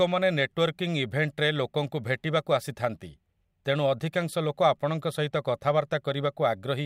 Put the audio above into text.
ଲୋକମାନେ ନେଟ୍ୱର୍କିଂ ଇଭେଣ୍ଟରେ ଲୋକଙ୍କୁ ଭେଟିବାକୁ ଆସିଥାନ୍ତି, ତେଣୁ ଅଧିକାଂଶ ଲୋକ ଆପଣଙ୍କ ସହିତ କଥାବାର୍ତ୍ତା କରିବାକୁ ଆଗ୍ରହୀ